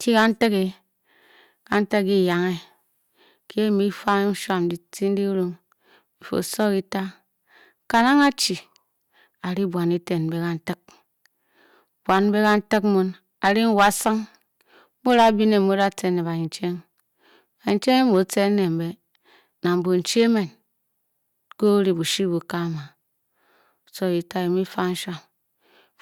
chi kan tegin kan tegin kan Katen kayen nga ba me fa insuma lati indi bolom info osowor ita kalang achi bale wan ette mbe kan tep wan mbe kan tep imu ba leng wasong ora pkele Jen he bayen chick bayen chick embe emu je ne le bee na bou bo may pa inshona osowor